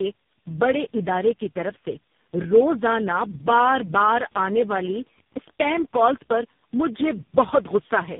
کے بڑے ادارے کی طرف سے روزانہ بار بار آنے والی اسپیم کالز پر مجھے بہت غصہ ہے۔